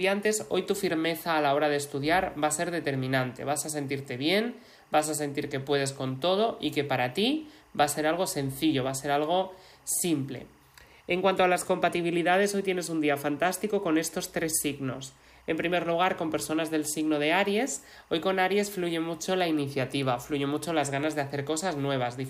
estudiantes, hoy tu firmeza a la hora de estudiar va a ser determinante. Vas a sentirte bien, vas a sentir que puedes con todo y que para ti va a ser algo sencillo, va a ser algo simple. En cuanto a las compatibilidades, hoy tienes un día fantástico con estos tres signos. En primer lugar, con personas del signo de Aries. Hoy con Aries fluye mucho la iniciativa, fluye mucho las ganas de hacer cosas nuevas,